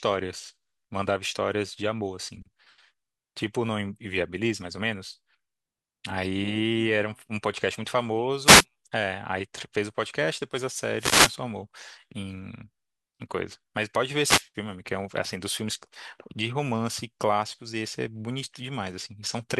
histórias, mandava histórias de amor, assim. Tipo no Inviabilis, mais ou menos. Aí era um, um podcast muito famoso. É, aí tr- fez o podcast, depois a série transformou em, em coisa. Mas pode ver esse filme, amigo, que é um, assim, dos filmes de romance clássicos, e esse é bonito demais, assim. E São três